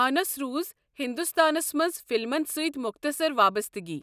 خانَس روٗز ہندوستانَس منٛز فِلمَن سۭتۍ مۄختصر وابسطگی ۔